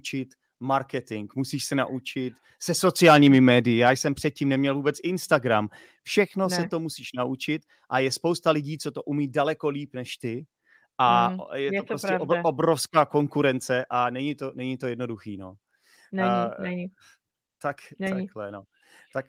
naučit marketing, musíš se naučit se sociálními médii. Já jsem předtím neměl vůbec Instagram. Všechno ne. se to musíš naučit a je spousta lidí, co to umí daleko líp než ty. A mm, je, je to, to prostě pravda. obrovská konkurence a není to, není to jednoduchý, no. Není, a, není. Tak, není. takhle, no. Tak